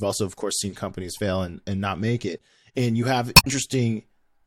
also, of course, seen companies fail and, and not make it. And you have interesting